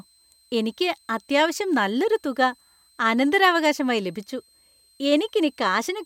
എനിക്ക് അത്യാവശ്യം നല്ലൊരു തുക അനന്തരാവകാശമായി ലഭിച്ചു; എനിക്കിനി